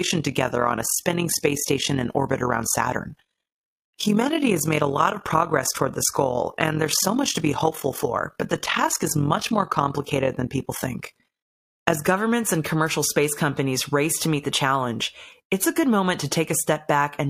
together on a spinning space station in orbit around Saturn. Humanity has made a lot of progress toward this goal, and there's so much to be hopeful for, but the task is much more complicated than people think. As governments and commercial space companies race to meet the challenge, it's a good moment to take a step back